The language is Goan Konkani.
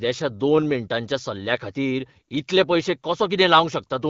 येद्याश्या दोन मिनटांच्या सल्ल्याखातीर इतले पयशे कसो कितें लावंक शकता तूं?